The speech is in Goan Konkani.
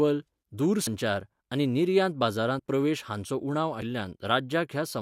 दूरसंचार आनी निर्यात बाजारांत प्रवेश हांचो उणाव आशिल्ल्यान राज्याक ह्या